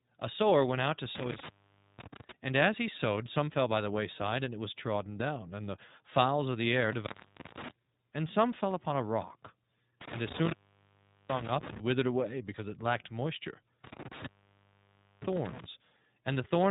A sower went out to sow And as he sowed, some fell by the wayside, and it was trodden down, and the fowls of the air And some fell upon a rock withered away because it lacked moisture. and the thorns